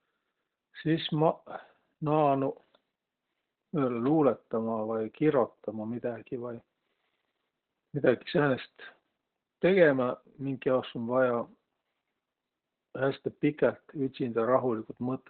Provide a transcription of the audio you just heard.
sis ma naanuq või-ollaq luulõtama vai kirotama midägi vai midägi säänest tegemä, mink jaos um vaia häste pikält ütsindä rahuligult